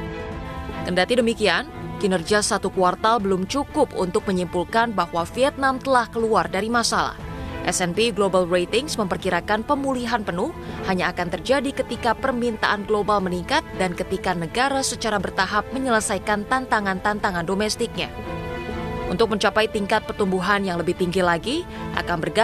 Kendati demikian, kinerja satu kuartal belum cukup untuk menyimpulkan bahwa Vietnam telah keluar dari masalah. S&P Global Ratings memperkirakan pemulihan penuh hanya akan terjadi ketika permintaan global meningkat dan ketika negara secara bertahap menyelesaikan tantangan-tantangan domestiknya. Untuk mencapai tingkat pertumbuhan yang lebih tinggi lagi, akan